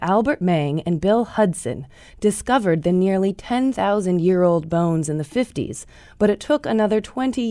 Albert Meng and Bill Hudson, discovered the nearly 10,000 year old bones in the 50s, but it took another 20